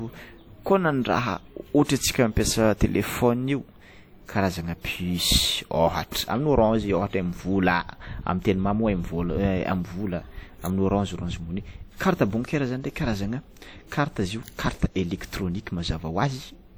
io kô nandraha otrantsika mampiasa télephone io karazagna puce ôhatra amin'ny orange ohatra mvola amy telma moa mvola amin'ny orange orange money, carte bancaire de karazagna carte izy io carte électronique mazava hoazy